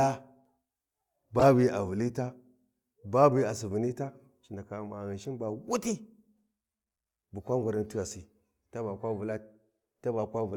babu ghi a vulita, babu ghi a sukunita ci ndake umaa ghinshin ba wuti bukwa ngwaruni tighasi ta bakwa vula taba kwa